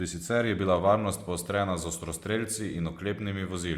sicer je bila varnost poostrena z ostrostrelci in oklepnimi vozili.